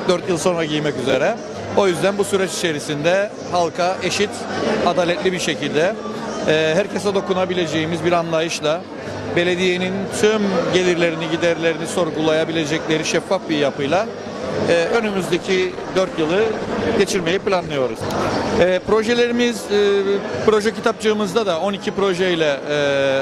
4 yıl sonra giymek üzere. O yüzden bu süreç içerisinde halka eşit, adaletli bir şekilde e, herkese dokunabileceğimiz bir anlayışla belediyenin tüm gelirlerini, giderlerini sorgulayabilecekleri şeffaf bir yapıyla e, önümüzdeki 4 yılı geçirmeyi planlıyoruz. E, projelerimiz, e, proje kitapçığımızda da 12 projeyle e,